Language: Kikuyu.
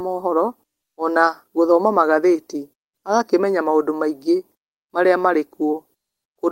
mohoro, ona gũthoma magathĩti, agakĩmenya maũndũ maingĩ marĩa marĩ kuo, kũndũ